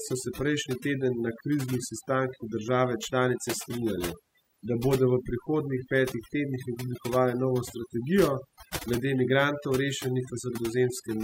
so se prejšnji teden na kriznih sestankih države članice strinjale, da bodo v prihodnjih petih tednih oblikovale novo strategijo glede migrantov rešenih v Sredozemskem